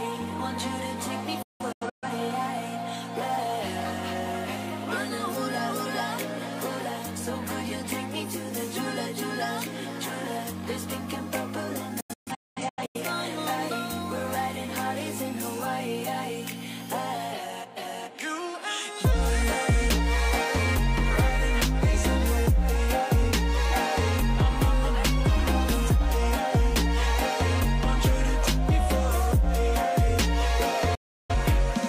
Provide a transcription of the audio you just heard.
want you to take me for a ride, ride. Run a hula hula hula, so could you take me to the Jula Jula Jula. There's pink and purple in the sky. I, I, we're riding Harleys in Hawaii. I,